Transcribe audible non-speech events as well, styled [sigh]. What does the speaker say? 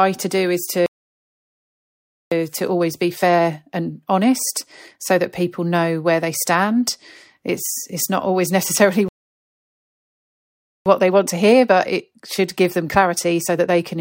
to do is to to always be fair and honest, so that people know where they stand. It's it's not always [laughs] necessarily what they want to hear, but it should give them clarity so that they can